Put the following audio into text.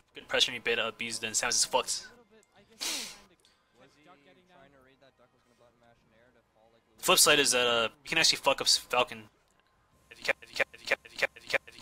good pressure and you beta up Bs, then Samus is fucked. Flip side is that uh, you can actually fuck up Falcon if you catch platform